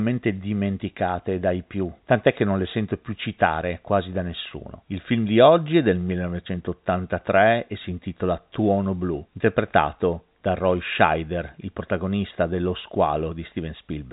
dimenticate dai più, tant'è che non le sento più citare quasi da nessuno. Il film di oggi è del 1983 e si intitola Tuono Blu, interpretato da Roy Scheider, il protagonista dello squalo di Steven Spielberg.